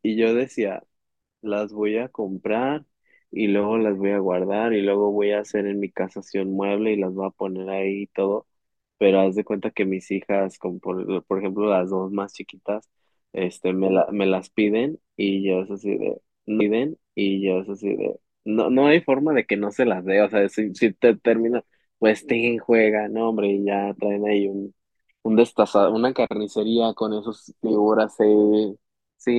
y yo decía. Las voy a comprar y luego las voy a guardar y luego voy a hacer en mi casa así un mueble y las voy a poner ahí y todo. Pero haz de cuenta que mis hijas, como por, por ejemplo las dos más chiquitas, este, me, la- me las piden y yo es así de, no, no hay forma de que no se las dé. O sea, si, si te termina, pues te juega, no hombre, y ya traen ahí un, un destaza- una carnicería con esas figuras ahí Sí,